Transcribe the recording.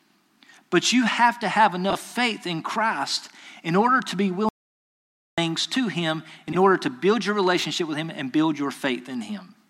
But you have to have enough faith in Christ in order to be willing things to Him, in order to build your relationship with Him and build your faith in Him.